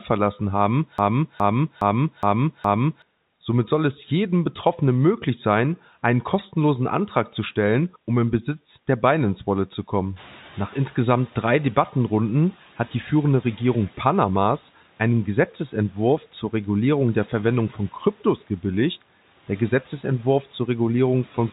verlassen haben, Somit soll es jedem Betroffenen möglich sein, einen kostenlosen Antrag zu stellen, um im Besitz der Binance Wallet zu kommen. Nach insgesamt drei Debattenrunden hat die führende Regierung Panamas einen Gesetzesentwurf zur Regulierung der Verwendung von Kryptos gebilligt. Der Gesetzesentwurf zur Regulierung von